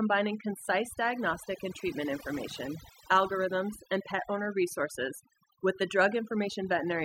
combining concise diagnostic and treatment information, algorithms, and pet owner resources with the drug information veterinarians